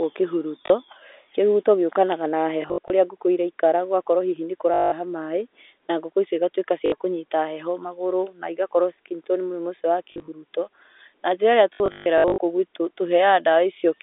kĩhuruto, kĩhuruto gĩũkanaga na heho kũrĩa ngũkũ iraikara gũgakorwo hihi nĩkũraraha maaĩ, na ngũkũ icio cigatwĩka cia kũnyita heho magũrũ, na igakorwo cikĩnyitwo nĩ mũrimũ ũcio wa kĩhuruto na njĩra ĩrĩa tũhũthagĩra gũkũ gwitũ tũheaga ndawa icio